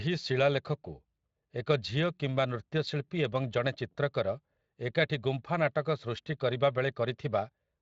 ଏହି ଶିଳାଲେଖକୁ, ଏକ ଝିଅ କିମ୍ବା ନୃତ୍ୟଶିଳ୍ପୀ ଏବଂ ଜଣେ ଚିତ୍ରକର ଏକାଠି ଗୁମ୍ଫା ନାଟକ ସୃଷ୍ଟି କରିବାବେଳେ କରିଥିବା